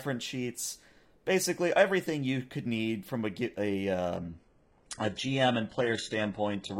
reference sheets, basically everything you could need from a, a, um, a GM and player standpoint to